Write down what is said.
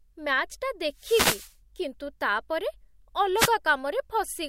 ମ୍ୟାଚ୍‌ଟା ଦେଖିବି, କିନ୍ତୁ ତା'ପରେ ଅଲଗା କାମରେ ଫସିଗଲି